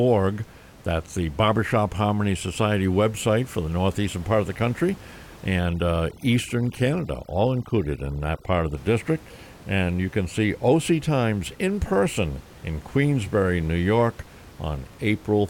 That's the Barbershop Harmony Society website for the northeastern part of the country and uh, eastern Canada, all included in that part of the district. And you can see OC Times in person in Queensbury, New York on April